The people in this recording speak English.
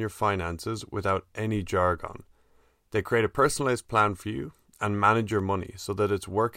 your finances without any jargon. They create a personalized plan for you and manage your money so that it's working